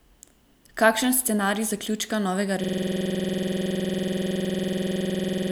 Kakšen scenarij zaključka novega